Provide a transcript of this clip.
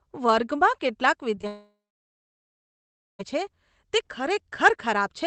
વર્ગમાં કેટલાક વિદ્યાર્થીઓ છે તે ખરેખર ખરાબ છે.